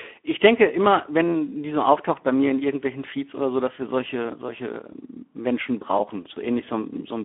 Ich denke immer, wenn die so auftaucht bei mir in irgendwelchen Feeds oder so, dass wir solche, solche Menschen brauchen. So ähnlich so, so ein